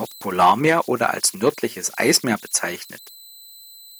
Nordpolarmeer oder nördliches Eismeer bezeichnet.